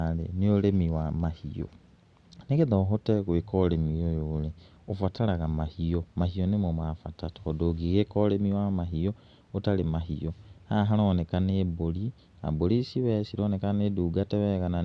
rĩ, nĩ ũrĩmi wa mahiũ. Nĩgetha ũhote gwĩka ũrĩmi ũyũ rĩ, ũbataraga mahiũ, mahiũ nĩmo ma bata tondũ ndũngĩgĩka ũrĩmi wa mahiũ ũtarĩ na mahiũ. Haha nĩ woneka nĩ mbũri, na mbũrĩ ici we cironeka nĩ ndungate wega na